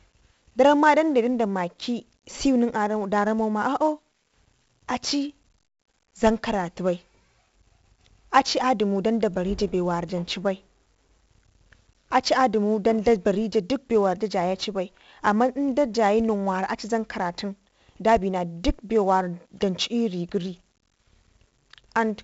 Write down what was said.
daramma dan dayi da maki seu nen daramo ma au'o aci dlam karatu bai aci adimu dan da benda bewa ra janci bai aci adumu dan da barija dik be wara da jayaci bai amman indajayi nen wara aci dlam karatu nen dabina dik bewara dancu iri gyiri nen